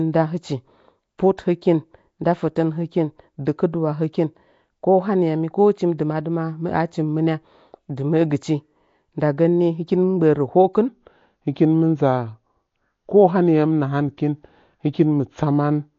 nda hɨchi put hɨkin nda fətən hɨkin dɨkɨduwa hɨkin ko haniyami ko hɨchim dɨmadɨ ma achim mɨnia dɨməgɨchi ndagən ni hɨkin mbələ rəhokin hɨkin mɨ nza ko haniyami nahankin hɨkin mɨ tsaman